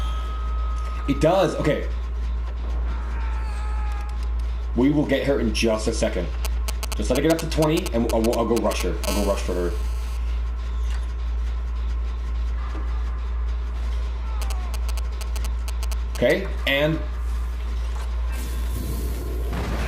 It does, okay. We will get her in just a second. Just let it get up to 20, and I'll, I'll go rush her. I'll go rush for her. Okay, and...